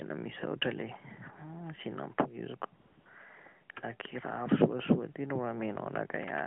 tena misaotra ley, aah! sy nampoiziko, la kiraro soasoa ty no amenao anakay,